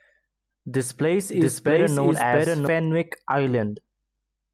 This place is better known as Fenwick Island.